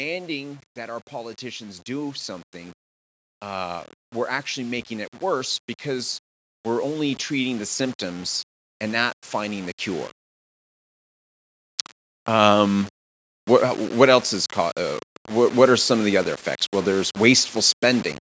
demanding that our politicians do something, uh, we're actually making it worse because we're only treating the symptoms and not finding the cure. Um, what uh, what else is caught? Uh, what what are some of the other effects? Well, there's wasteful spending.